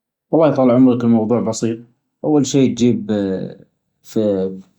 والله طال عمرك الموضوع بسيط أول حاچة تجيب